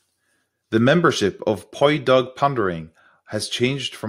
The membership of Poi Dog Pondering has changed from